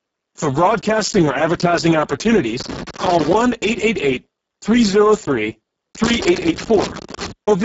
For broadcasting or advertising opportunities, call 1 888 303 3884 or